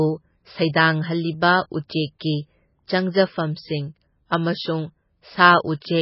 ꯁꯩꯗꯥꯡꯍꯜꯂꯤꯕ ꯎꯆꯦꯛꯀꯤ ꯆꯪꯖꯐꯝꯁꯤꯡ ꯑꯃꯁꯨꯡ ꯁꯥ ꯎꯆꯦꯛ